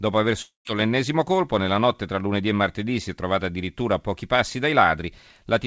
Dopo aver subito l'ennesimo colpo, nella notte tra lunedì e martedì si è trovata addirittura a pochi passi dai ladri. La